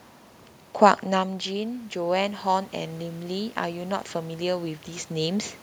Kuak Nam Jin Joan Hon and Lim Lee are you not familiar with these names